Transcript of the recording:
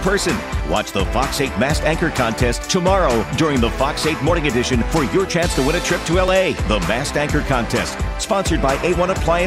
person. Watch the Fox 8 Masked Anchor Contest tomorrow during the Fox 8 Morning Edition for your chance to win a trip to LA. The Masked Anchor Contest, sponsored by A1 Appliance